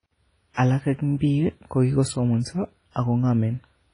Alak eng biik kokikosomoso ako ngomen.